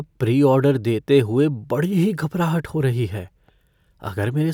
pre order देते हुए बड़ी ही घबराहट हो रही है, अगर मेरे